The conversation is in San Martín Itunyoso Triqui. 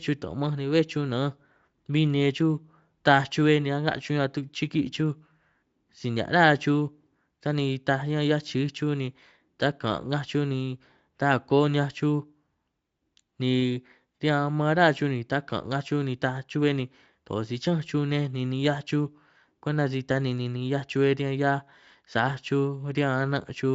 chuj taman, ni bbé chuj nanj bin nne chuj taaj chubbe ni a'nga' chuj riñan chiki chuj, si nihia' ra chuj sani taaj ñan 'hiaj chi'i chuj ni ta kan' ngaj chuj ni ta ako 'hiaj chuj, ni riñan aman ra chuj ni nda kan' ngaj chuj ni taaj chubbe ni to' si chi'ñanj chuj nej, ni ninin 'hiaj chuj kwenta si ta ninin ninin 'hiaj chubbe riñan 'hiaj sa'aj chuj riñan a'nan' chuj,